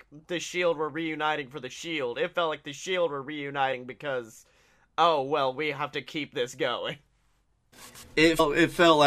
the Shield were reuniting for the Shield. It felt like the Shield were reuniting because, oh well, we have to keep this going. It felt it felt